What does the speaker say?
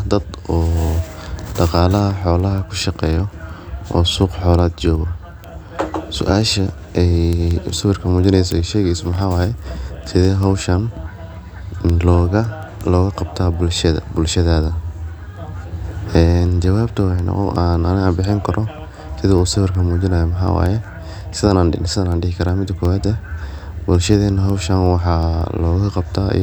dad oo daqalaha xolaha kishaqeyo oo suqa xolaha jogo suasha sawirka mujimeyso waxaa waye sithe hoshan loga qabtaa bulshadada jawabta aa aniga bixini karo maxaa waye sithan ayan dihi karaa mida kowad bulshadena waxaa loga qabtaa